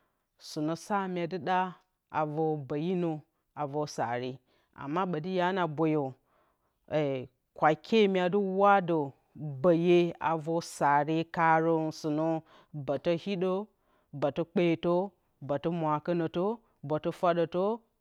sɨna sa myedɨ ɗa avǝr bǝyinǝ avǝr saare amma mgban ɓoti hye na boyǝ kwakye myedɨ wadǝ bǝye avǝr saare kaarǝn su nǝ bǝti hiɗo. bǝtɨ kpeyǝtǝ, bǝtɨ mwakɨnǝtǝ. bǝtɨ fwadǝtǝ